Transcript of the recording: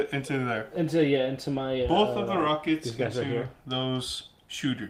into there. Into yeah, into my uh, both of the rockets into right those shooters.